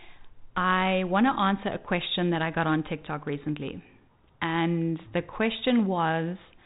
I want to answer a question that I got on TikTok recently. And the question was